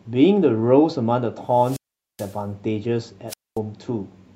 being the rose among the thorns advantages at home too